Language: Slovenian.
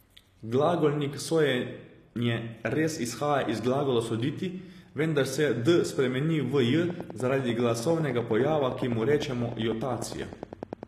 Glagolnik sojenje res izhaja iz glagola soditi, vendar se d spremeni v j zaradi glasovnega pojava, ki mu rečemo jotacija.